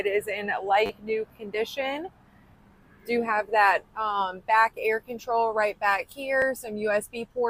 is in like new condition do have that um, back air control right back here, some USB